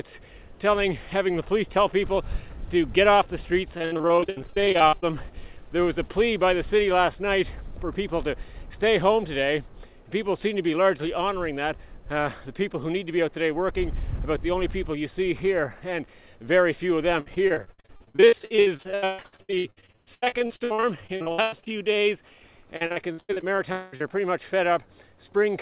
It's telling, having the police tell people to get off the streets and the roads and stay off them. There was a plea by the city last night for people to stay home today. People seem to be largely honoring that uh, the people who need to be out today working, about the only people you see here, and very few of them here. This is uh, the second storm in the last few days, and I can say that Maritimers are pretty much fed up. Spring